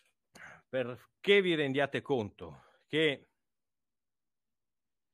perché vi rendiate conto che